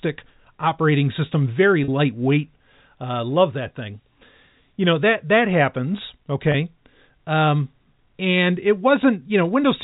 operating system, very lightweight. Uh, love that thing. You know that that happens. Okay, um, and it wasn't. You know, Windows